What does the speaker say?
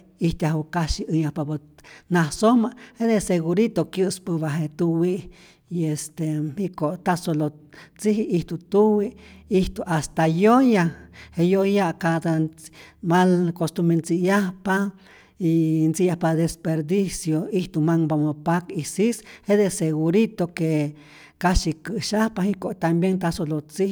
ijtyaju kasyi änhyajpapä nasojmä, jete segurito kyä'späpa je tuwi' y este jiko ta solo tziji, ijtu tuwi', ijtu hasta yoyaj, je yoya' katä mal costumbre ntziyajpa y ntziyajpa desperdicio ijtu manhpamä pak y sis jete segurito que kasyi kä'syajpa, jiko tambien ta solo tziji,